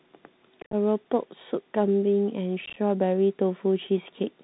Keropok Soup Kambing and Strawberry Tofu Cheesecake